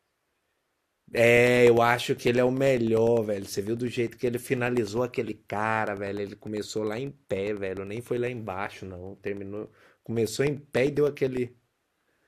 É, eu acho que ele é o melhor, velho. Você viu do jeito que ele finalizou aquele cara, velho? Ele começou lá em pé, velho. Nem foi lá embaixo, não. Terminou, começou em pé e deu aquele.